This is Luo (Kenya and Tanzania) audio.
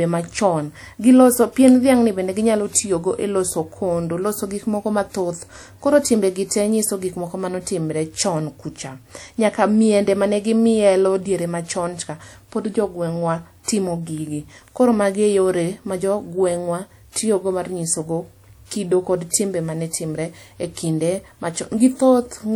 machon. Giloso pien dhiang'ni bende ginyalo tiogo e loso kondo loso gikmoko mathoth. Koro timbe gi tee nyiso gik manotimre chon kucha. Nyaka miende mane gimielo diere machon cha. Pod jogweng'wa timo gigi. Koro magi e yore ma jogweng'wa tiogo mar nyisogo kido kod timbe mane timre e kinde machon, githoth